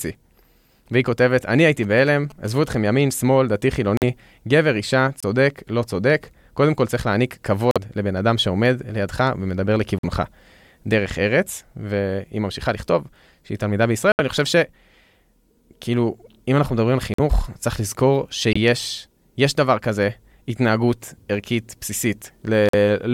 והיא כותבת, אני הייתי בהלם, עזבו אתכם ימין, שמאל, דתי, חילוני, גבר, אישה, צודק, לא צודק, קודם כל צריך להעניק כבוד לבן אדם שעומד לידך ומדבר לכיוונך. דרך ארץ, והיא ממשיכה לכתוב שהיא תלמידה בישראל, ואני חושב ש... כאילו, אם אנחנו מדברים על חינוך, צריך לזכור שיש יש דבר כזה, התנהגות ערכית בסיסית. ל,